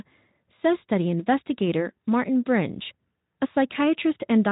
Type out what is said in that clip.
says study investigator Martin Brynge, a psychiatrist and